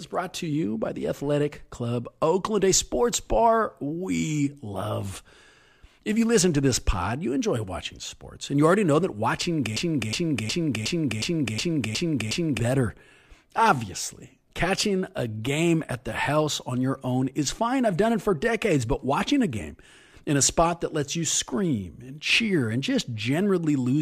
is brought to you by the Athletic Club Oakland, a sports bar we love. If you listen to this pod, you enjoy watching sports, and you already know that watching games better. Obviously, catching a game at the house on your own is fine. I've done it for decades, but watching a game in a spot that lets you scream and cheer and just generally lose